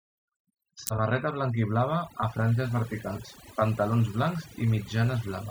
Samarreta blanc-i-blava a franges verticals, pantalons blancs i mitjanes blaves.